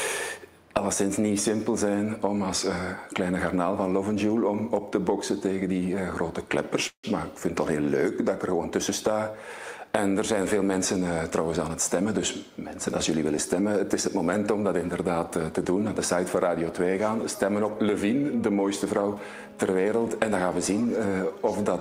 alleszins niet simpel zijn om als eh, kleine garnaal van Love Jewel om op te boksen tegen die eh, grote kleppers. Maar ik vind het al heel leuk dat ik er gewoon tussen sta en er zijn veel mensen eh, trouwens aan het stemmen. Dus mensen, als jullie willen stemmen, het is het moment om dat inderdaad eh, te doen. Naar de site van Radio 2 gaan, stemmen op Levine, de mooiste vrouw ter wereld. En dan gaan we zien eh, of dat,